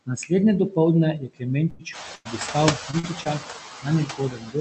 Naslednje dopoldne je Klemenčič obiskal Nikića na njegovem domu